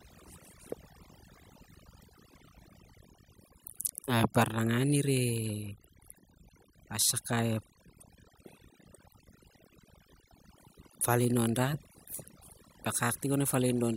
Ep baran nangan ning nah ireh asakai ep falinon dat, akak ting onep falinon